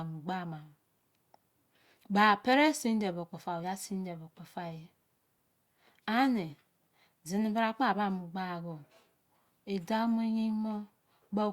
a mo gba ma. Ba pere sinde bo kpo fa, oya sin de bo kpo fa e. Ani, zini bra kpo amo gba o. E dau mo e yin mo, ba